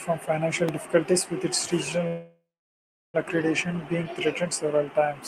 from financial difficulties with its regional accreditation being threatened several times.